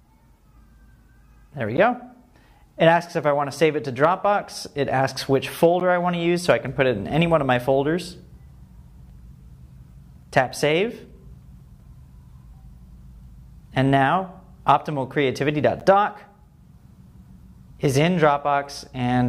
There we go. It asks if I want to save it to Dropbox. It asks which folder I want to use, so I can put it in any one of my folders. Tap Save. And now, optimalcreativity.doc is in Dropbox and